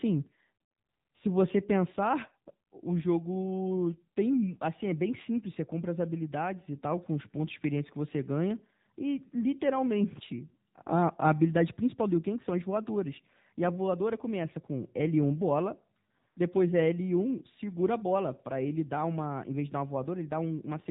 assim. Se você pensar, o jogo tem, assim, é bem simples, você compra as habilidades e tal, com os pontos de experiência que você ganha, e literalmente, a, a habilidade principal do Liu Kang são as voadoras. E a voadora começa com L1 bola, depois é L1 segura a bola, para ele dar uma, em vez de dar uma voadora, ele dá um- uma